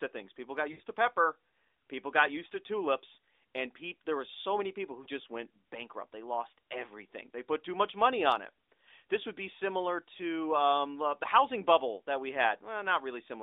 to things. People got used to pepper people got used to tulips and there were so many people who just went bankrupt. They lost everything. They put too much money on it. This would be similar to um, uh, the housing bubble that we had. Well, not really similar